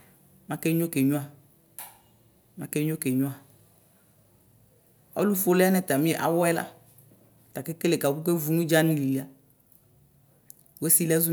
mɛ akenyo kenyua kenyua ɔlʋfʋele wani atami awɛ la akekele kawʋ kʋ ʋkevʋ nʋ udza nilila wesili ɛzʋ